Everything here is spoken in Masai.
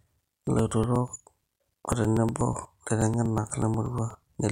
illautotarok otenebo illaitengeni lemurrua